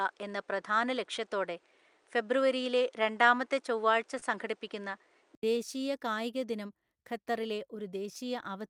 എന്ന പ്രധാന ലക്ഷ്യത്തോടെ ഫെബ്രുവരിയിലെ രണ്ടാമത്തെ ചൊവ്വാഴ്ച സംഘടിപ്പിക്കുന്ന ദേശീയ കായിക ദിനം ഖത്തറിലെ ഒരു ദേശീയ